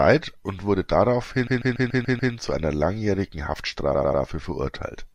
Streit und wurde daraufhin zu einer langjährigen Haftstrafe verurteilt.